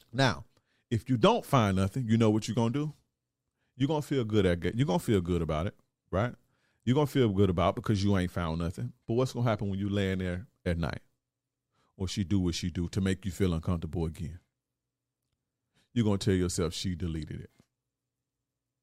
Now, if you don't find nothing, you know what you're gonna do. You're gonna feel good at it. You're gonna feel good about it, right? You're gonna feel good about because you ain't found nothing. But what's gonna happen when you laying there at night, or she do what she do to make you feel uncomfortable again? you're going to tell yourself she deleted it.